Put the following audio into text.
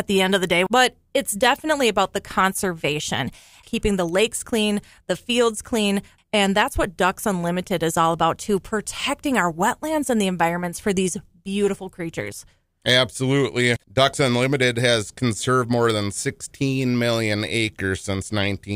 the end of the day, but it's definitely about the conservation, keeping the lakes clean, the fields clean. And that's what Ducks Unlimited is all about, too protecting our wetlands and the environments for these beautiful creatures. Absolutely. Ducks Unlimited has conserved more than 16 million acres since